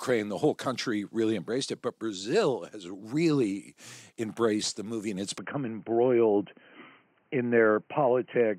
Ukraine, the whole country really embraced it, but Brazil has really embraced the movie and it's become embroiled in their politics,